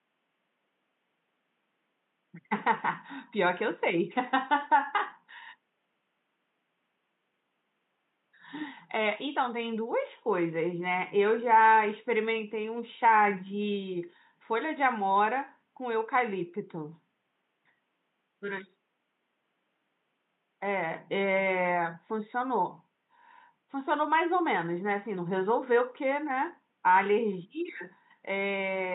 Pior que eu sei. É, então, tem duas coisas, né? Eu já experimentei um chá de folha de amora com eucalipto. Durante- É, é, funcionou. Funcionou mais ou menos, né? Assim, não resolveu, porque, né? A alergia, é,